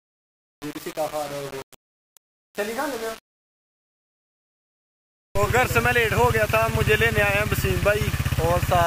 یہ بھی کھا رہا اور وہ بھی چلی کہاں گھر سے میں لیٹ ہو گیا تھا مجھے لینے آئے ہیں وسیم بھائی اور ساتھ